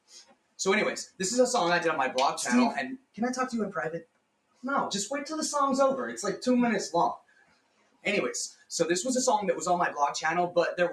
So anyways, this is a song I did on my blog channel, Steve, and... can I talk to you in private? No, just wait till the song's over. It's like two minutes long. Anyways, so this was a song that was on my blog channel, but there